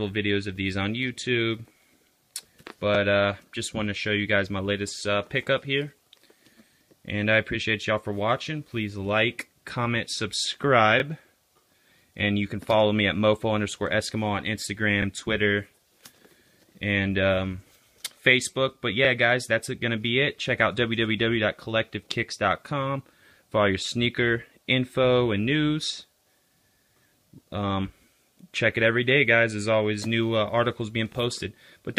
videos of these on YouTube. But uh, just wanted to show you guys my latest uh, pickup here. And I appreciate y'all for watching. Please like, comment, subscribe. And you can follow me at mofo underscore Eskimo on Instagram, Twitter, and um, Facebook. But yeah, guys, that's going to be it. Check out www.collectivekicks.com for all your sneaker info and news. Um, check it every day, guys. There's always new uh, articles being posted. But